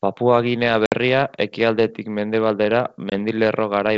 Papua Ginea Berria ekialdetik mendebaldera mendilerro garai